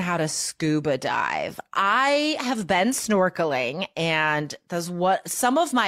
how to scuba dive. I have been snorkeling and that's what some of my